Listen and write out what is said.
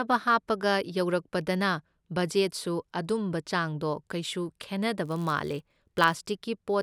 ꯍꯥꯞꯄꯒ ꯌꯧꯔꯛꯄꯗꯅ ꯕꯖꯦꯠꯁꯨ ꯑꯗꯨꯝꯕ ꯆꯥꯡꯗꯣ ꯀꯩꯁꯨ ꯈꯦꯟꯅꯗꯕꯅ ꯃꯥꯜꯂꯦ ꯄ꯭ꯂꯥꯁꯇꯤꯛꯀꯤ